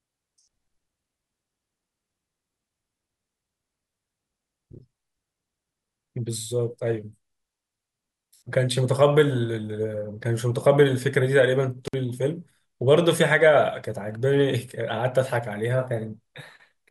بالظبط ايوه ما كانش متقبل ال- ما كانش متقبل الفكره دي تقريبا طول الفيلم وبرضه في حاجه كانت عاجباني قعدت اضحك عليها كان